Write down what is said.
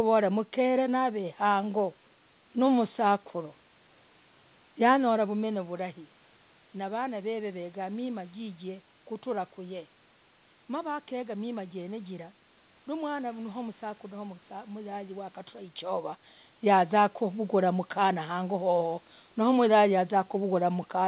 kuvolah mker navaa hang'oo noo msakuru wanyolah limenyoo lulaii navanah veve wengah mimaah jijij kutrah kuy navakegah mimaah jenejilah no mwana no msakuru no moyai no yakatra hichovaa yazaa kuvugulah mkanah hang'oo hohoo no moyai azah kuvullah mkanah